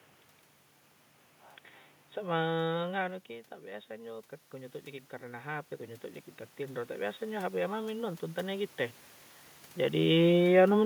samang nganu ki ta biasa injo ka kunjo to' jaki karena hp kunjo to' jaki ta tinro, ta' biasa injo hp a mami nontong tania gitte jadi anu